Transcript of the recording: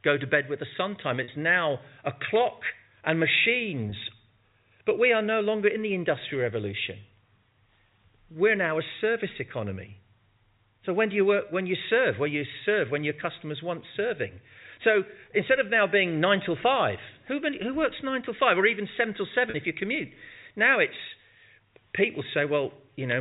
go to bed with the sun time. It's now a clock and machines. But we are no longer in the Industrial Revolution. We're now a service economy. So when do you work? When you serve, Where you serve, when your customers want serving. So instead of now being nine till five, who, who works nine till five or even seven till seven if you commute? Now it's people say, well, you know,